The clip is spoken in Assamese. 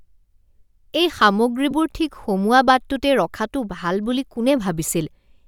এই সামগ্ৰীবোৰ ঠিক সোমোৱা বাটটোতেই ৰখাটো ভাল বুলি কোনে ভাবিছিল?